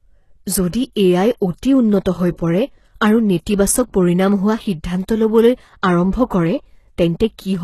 যদি এ.আই. অতি উন্নত হৈ পৰে আৰু নেতিবাচক পৰিণাম হোৱা সিদ্ধান্ত ল'বলৈ আৰম্ভ কৰে তেন্তে কি